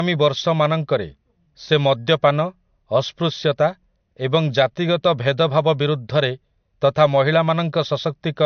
ବର୍ଷମାନଙ୍କରେ, ସେ ମଦ୍ୟପାନ, ଅସ୍ପୃଶ୍ୟତା, ଏବଂ ଜାତିଗତ ଭେଦଭାବ ବିରୁଦ୍ଧରେ ତଥା ମହିଳାମାନଙ୍କ ସଶକ୍ତିକରଣ